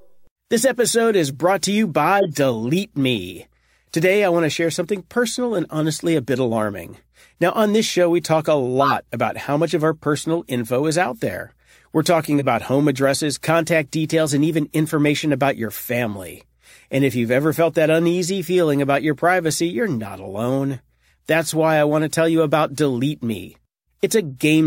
This episode is brought to you by Delete Me. Today, I want to share something personal and honestly a bit alarming. Now, on this show, we talk a lot about how much of our personal info is out there. We're talking about home addresses, contact details, and even information about your family. And if you've ever felt that uneasy feeling about your privacy, you're not alone. That's why I want to tell you about Delete Me. It's a game